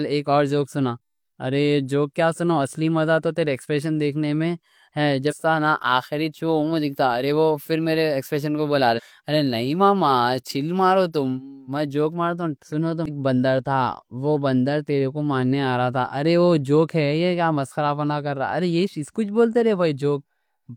ایک اور جوک سنا۔ ارے جوک کیا سنو، اصلی مزہ تو تیرے ایکسپریشن دیکھنے میں، ہستا نا، آخری چھوہ ہوں، مجھے جگتا۔ ارے وہ پھر میرے ایکسپریشن کو بلا ارے نہیں ماما، چل مارو تُو۔ میں جوک مارتا ہوں، سنو: تُم بندر تھا، وہ بندر تیرے کو مارنے آ رہا تھا۔ ارے وہ جوک ہے؟ یہ کیا مسخرہ بنا کر رہا ہے؟ ارے یہ اس کو بولتے رہے بھائی، جوک